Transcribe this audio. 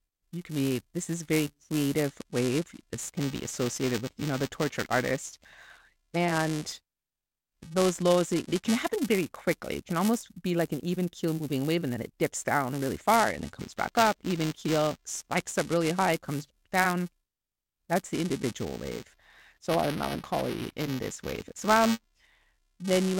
you can be this is a very creative wave this can be associated with you know the tortured artist and those lows they, they, can happen very quickly it can almost be like an even keel moving wave and then it dips down really far and it comes back up even keel spikes up really high comes down that's the individual wave so a lot of melancholy in this wave as well then you